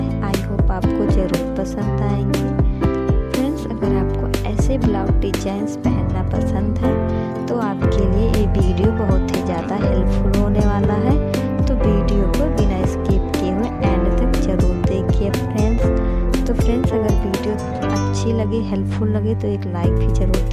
I hope आपको ज़रूर पसंद आएंगे फ्रेंड्स अगर आपको ऐसे ब्लाउज डिजाइंस पहनना पसंद है तो आपके लिए ये वीडियो बहुत ही लगे हेल्पफुल लगे तो एक लाइक भी ज़रूर